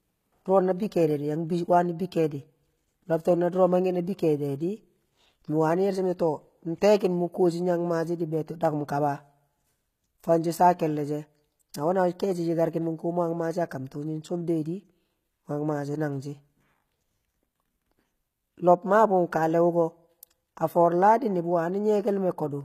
duro na bi keedi wa bi keedi lobtok na duro mang ke na bii keedi mi war yershi miso to nte kin mu koshi nyi yang mashi di beeto dakum kabfangshi sha kelle she na we na keshi yikarki mu yar mashe a kamne tuu nying chob de di mu yang mashi langshi. Lob mabu kaale wuko a foor ladi nibi wani nyekel me kodu